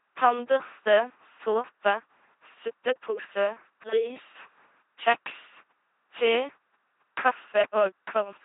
Tannbørste, såpe, suppepose , ris, kjeks, te, kaffe og cornflakes.